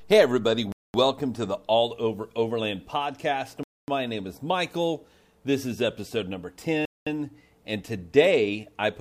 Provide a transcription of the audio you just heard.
Hey, everybody, welcome to the All Over Overland podcast. My name is Michael. This is episode number 10. And today I